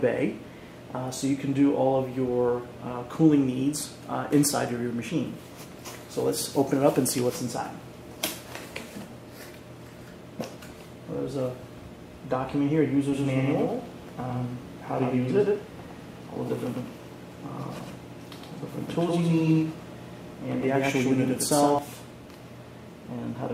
bay, uh, so you can do all of your uh, cooling needs uh, inside of your machine. So let's open it up and see what's inside. Well, there's a document here, a user's manual on how to use it, all the different, uh, all different tools you need, and the actual unit itself, and how to